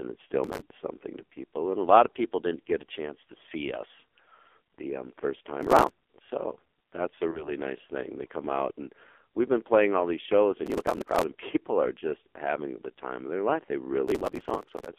and it still meant something to people. And a lot of people didn't get a chance to see us the um, first time around. So that's a really nice thing. They come out and we've been playing all these shows and you look out in the crowd and people are just having the time of their life. They really love these songs. So that's